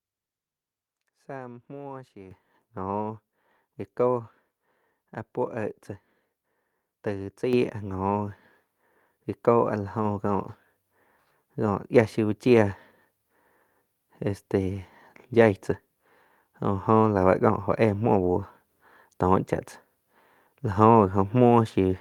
Sá muo, muo shiu njo jáh kó áh puó éh tzá taig chaí njo já kó áh la jóh kóh-koh yia shiu uh chia este, yai tsá jo oh lau éh muoh bú tóh cha tsá la jo gi oh muoh shiu